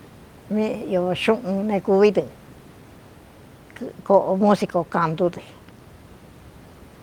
méꞌñū xuꞌun ne kuví dɨ koꞌo musico cantú dɨ